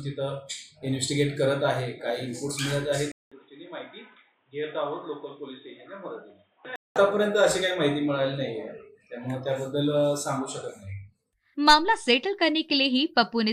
तिथं इन्व्हेस्टिगेट करत आहे काही इनपुट्स मिळत आहेत त्या दृष्टीने माहिती घेत आहोत लोकल पोलीस स्टेशनच्या मदतीने आतापर्यंत अशी काही माहिती मिळाली नाही आहे त्यामुळे त्याबद्दल सांगू शकत नाही मामला सेटल करने के लिए ही पप्पू ने